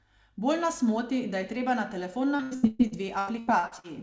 Bolj nas moti, da je treba na telefon namestiti dve aplikaciji.